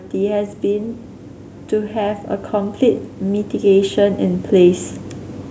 has been to have a complete mitigation in place